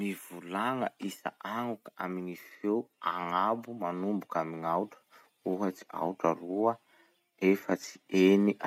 Mivola isa agnoky misy feo amy gny feo agnabo manomboky amy gn'aotra. Ohatsy: aotra, roa, efatsy, eny,